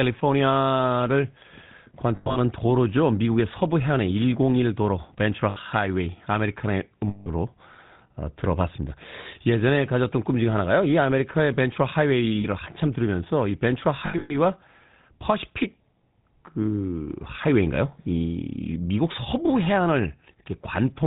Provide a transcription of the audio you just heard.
캘리포니아를 관통하는 도로죠. 미국의 서부 해안의 101 도로, 벤츄라 하이웨이, 아메리칸의 음악으로 어, 들어봤습니다. 예전에 가졌던 꿈중에 하나가요. 이 아메리카의 벤츄라 하이웨이를 한참 들으면서 이 벤츄라 하이웨이와 퍼시픽 그 하이웨이인가요? 이 미국 서부 해안을 이렇게 관통하는